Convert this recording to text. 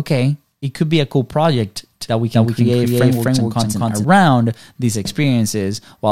okay, it could be a cool project that we can create frameworks and content around these experiences while